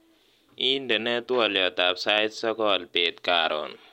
Indenee twoliatab sait sokol bet karon